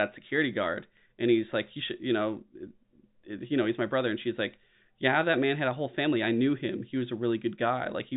that security guard," and he's like, "You should, you know, you know, he's my brother," and she's like, yeah, that man had a whole family. I knew him. He was a really good guy. Like he